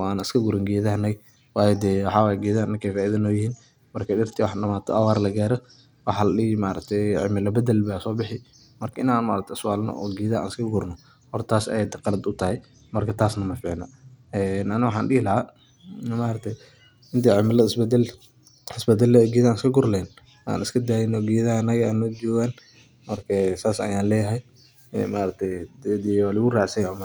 aan iska gurin, waayo geedaha anaga ayeey faaida noo yihin, marka dirta aay damaato oo abaar lagaaro waxaa ladihi cimila badal ayaa soo bixi, marka inaan is walno oo aan geedaha iska gurno horta taas aad ayeey qalad utahay, mana ficno aniga waxaan dihi lahaa inta cimilada aay is badali lahayeen oo aan geedaha iska guri leheen aan iska daayno geedaha hanoo joogan saas ayaan leyahay.